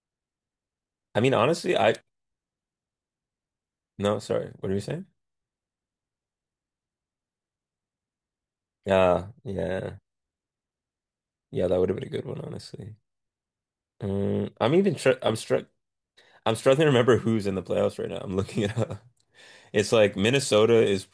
I mean, honestly, I no, sorry. What are you saying? Yeah, yeah, yeah. That would have been a good one, honestly. Um, I'm even tr I'm struck. I'm struggling to remember who's in the playoffs right now. I'm looking it up. It's like Minnesota is